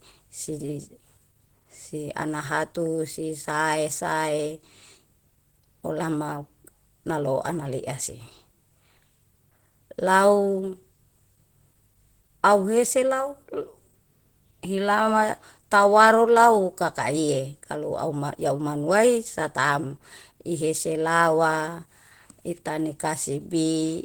si anahatu sisae sae olama naloaa nalea se. Laung auhese lau hilama tawaru lau kakaie, kalu auw maia umanuai satam ihese lauwa itanikasi bi